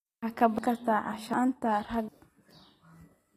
Wax ka kaadi-ceshan la'aanta ragga.